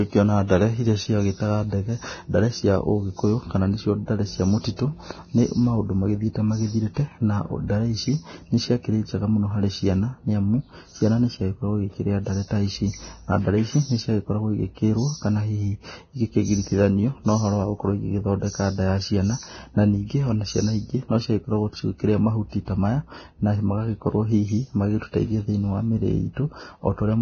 ngũgĩkĩona ndare iria ciagĩtagwo ndare cia ũgĩkũyũ kana nĩcio ndare cia mũtitũ. Nĩ maũndũ magĩthiĩte magĩthirĩte na ndare ici nĩ ciakĩrĩ njega mũno harĩ ciana nĩ amu, ciana nĩ ciagĩkoragwo igĩkĩrĩa ndare ta ici. Na ndare ici nĩ ciagĩkoragwo igĩkĩrwo kana hihi ikĩnyitithanio na ũhoro wa gũkorwo igĩthondeka nda ya ciana, na ningĩ ona ciana ingĩ no cia gĩkoragwo igĩkĩrĩa mahuti ta maya. Na magagĩkorwo hihi magagĩtũteithia thĩinĩ wa mĩrĩ itũ ota ũrĩa